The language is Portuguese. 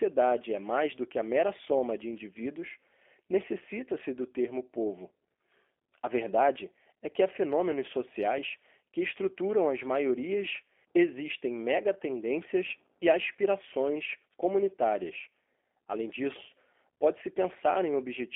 sociedade é mais do que a mera soma de indivíduos, necessita-se do termo povo. A verdade é que há fenômenos sociais que estruturam as maiorias, existem megatendências e aspirações comunitárias. Além disso, pode-se pensar em objetivos